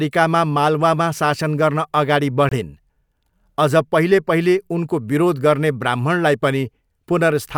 तरिकामा मालवामा शासन गर्न अगाडि बढिन्, अझ पहिले पहिले उनको विरोध गर्ने ब्राह्मणलाई पनि पुनर्स्थापित